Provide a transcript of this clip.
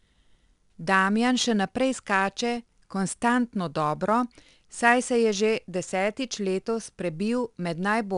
Damjan še naprej skače konstantno dobro, saj se je že desetič letos prebil med